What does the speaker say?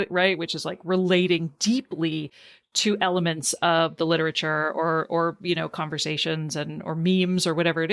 right? Which is like relating deeply to elements of the literature or or you know conversations and or memes or whatever it